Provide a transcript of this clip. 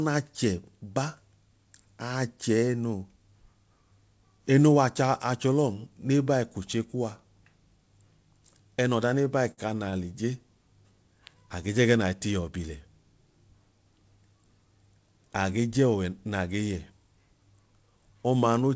n'achẹ ba achẹẹno w'achẹ achọlọn ne bai k'uche kuwa ẹnọọda ne bai kaa na le je age jẹgẹ nai tii yọ bi lẹ. Age jọọwẹ naa ge yẹ ọmaa no